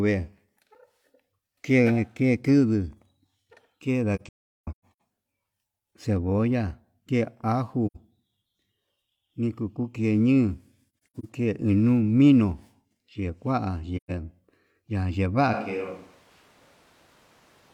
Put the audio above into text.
ken kendungu, ke ndakenro cebolla ke ajo nikuke ñoon, ku ke nu vinó yekua ye'e ña'a yeva'a kenró.